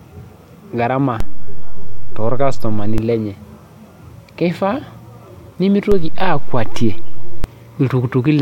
garama toorkasutumani lenye keifaa negira aakweti iltukutuki